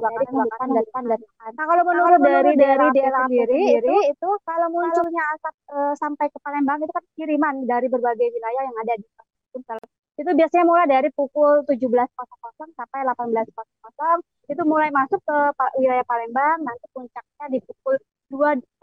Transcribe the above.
dari kebakaran hutan dan lahan. Nah, kalau menurut dari DLAP sendiri itu kalau munculnya asap e, sampai ke Palembang itu kan kiriman dari berbagai wilayah yang ada di Sunter. Itu biasanya mulai dari pukul 17.00 sampai 18.00 itu mulai masuk ke wilayah Palembang, nanti puncaknya di pukul